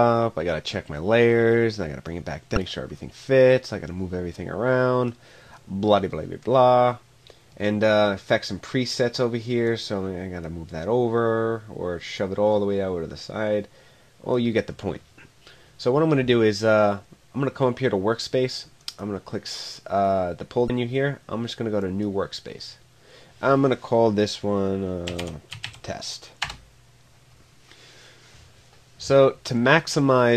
up, I gotta check my layers, and I gotta bring it back make sure everything fits, I gotta move everything around, blah blah blah blah blah. And uh, effects and presets over here, so I gotta move that over or shove it all the way over to the side. Oh, well, you get the point. So what I'm gonna do is uh, I'm gonna come up here to workspace. I'm gonna click uh, the pull menu here. I'm just gonna go to new workspace. I'm gonna call this one uh, test. So to maximize